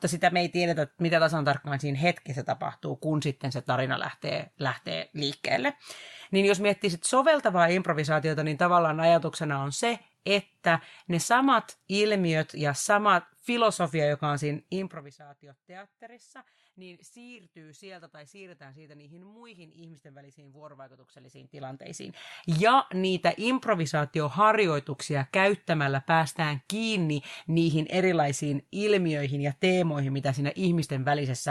sitä me ei tiedetä, mitä tasan tarkkaan siinä hetkessä tapahtuu, kun sitten se tarina lähtee, lähtee liikkeelle. Niin jos miettii sit soveltavaa improvisaatiota, niin tavallaan ajatuksena on se, että ne samat ilmiöt ja sama filosofia, joka on siinä improvisaatioteatterissa, niin siirtyy sieltä tai siirretään siitä niihin muihin ihmisten välisiin vuorovaikutuksellisiin tilanteisiin. Ja niitä improvisaatioharjoituksia käyttämällä päästään kiinni niihin erilaisiin ilmiöihin ja teemoihin, mitä siinä ihmisten välisessä